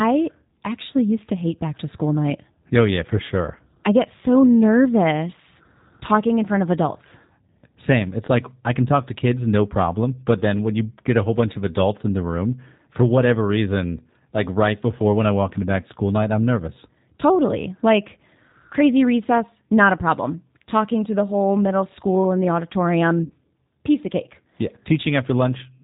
I actually used to hate back to school night. Oh, yeah, for sure. I get so nervous talking in front of adults. Same. It's like I can talk to kids, no problem. But then when you get a whole bunch of adults in the room, for whatever reason, like right before when I walk into back to school night, I'm nervous. Totally. Like crazy recess, not a problem talking to the whole middle school in the auditorium, piece of cake. Yeah, teaching after lunch,